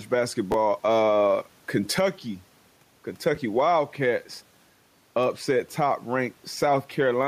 basketball. Uh, Kentucky, Kentucky Wildcats upset top ranked South Carolina